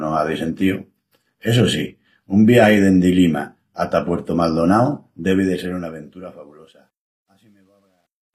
no hazi sentíu... Essu sí, un viagi dendi Lima hata Puertu Maldonau devi de sel una aventura fabulosa. Á si me vaga